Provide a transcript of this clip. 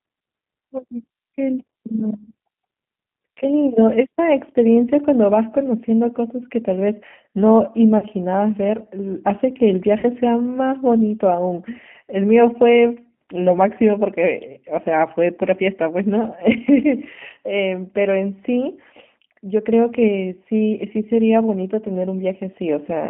Bueno, qué lindo. Qué lindo. Esa experiencia cuando vas conociendo cosas que tal vez no imaginabas ver, l- hace que el viaje sea más bonito aún. El mío fue lo máximo porque, o sea, fue pura fiesta, pues, ¿no? Em, pero en sí. Yo creo que sí, sí sería bonito tener un viaje así, o sea,